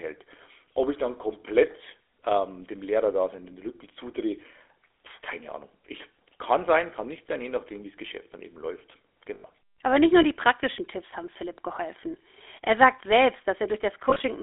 hält. Ob ich dann komplett ähm, dem Lehrer da sein, den Rücken zudrehe. Keine Ahnung. Ich kann sein, kann nicht sein, je nachdem, wie das Geschäft dann eben läuft. Genau. Aber nicht nur die praktischen Tipps haben Philipp geholfen. Er sagt selbst, dass er durch das Coaching einen